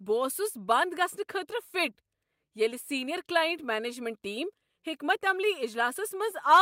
بہٕ اوس بنٛد گژھنہٕ خٲطرٕ فٹ ییٚلہ سیٖنیر کلاینٹ مینجمنٹ ٹیم حکمت عملی اجلاسس منٛز آو